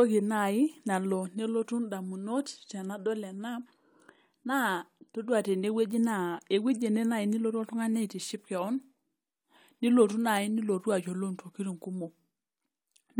naai nalo nelotu damunot tenadol naa, todua tene wueji naa ewueji ene naaji nilotu oltungani aitiship kewon nilotu naai nilotu ayiolou intokitin kumok .